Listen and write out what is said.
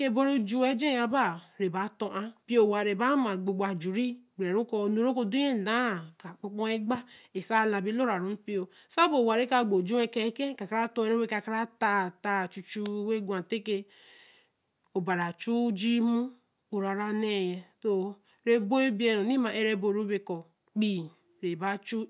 bo ru ej̄u ejer ye baā re ba tor ar npio re ba ama tor aj̄ure gbere ko enu re odo yen na ka kpo kpo wa kpa sa labi lor ra ru npio. sa be o wa ra gbo oju wa e ka e ken kaa tor wa ru wa ka taā taā chue chue wen gwa te ke obari aju ajii mo ho raru a neē yen so re bo ebei nn̄o ni re maa ra bo ro be ko. epeii re ba chu